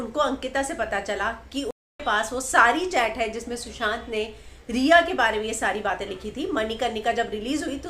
उनको अंकिता से पता चला कि पास वो सारी चैट है जिसमें सुशांत ने रिया के बारे में ये सारी बातें लिखी थी मणिकर्णिका जब रिलीज हुई तो